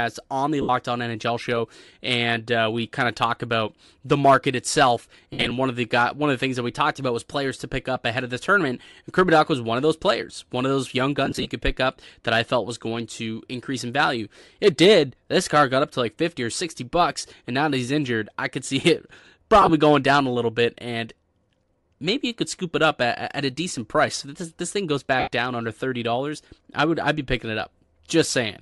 on the Locked On NHL show, and uh, we kind of talk about the market itself. And one of the got one of the things that we talked about was players to pick up ahead of the tournament. And Dach was one of those players, one of those young guns that you could pick up that I felt was going to increase in value. It did. This car got up to like fifty or sixty bucks, and now that he's injured, I could see it probably going down a little bit, and maybe you could scoop it up at, at a decent price. So this this thing goes back down under thirty dollars. I would I'd be picking it up. Just saying.